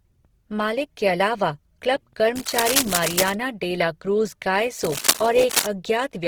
मालिक के अलावा, क्लब कर्मचारी Mariana de la Cruz Gayoso और एक अज्ञात